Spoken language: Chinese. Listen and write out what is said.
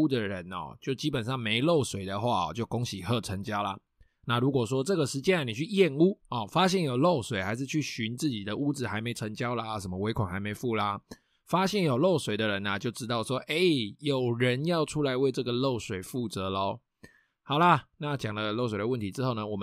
的人哦，就基本上没漏水的话，就恭喜贺成交啦。那如果说这个时间你去验屋哦，发现有漏水，还是去寻自己的屋子还没成交啦，什么尾款还没付啦，发现有漏水的人呢，就知道说，哎，有人要出来为这个漏水负责喽。好啦，那讲了漏水的问题之后呢，我